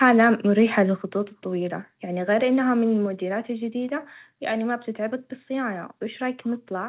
هذا مريحه للخطوط الطويله يعني غير إنها من الموديلات الچديده يعني ما بتتعبك بالصيانه وش رايك نطلع